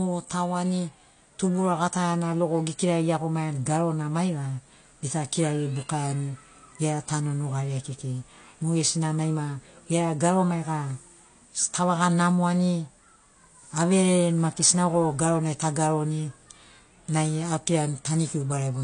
tamurutagoani tubura gatarana logo ekirari iagomani garona maiga bita kirari bukaiani gera tanu nugariai kekei mogesina nai ma gera garo maiga tavaga namoani averereni maki sinaugoro garonai tagaroni nai akirani tanikiu baregona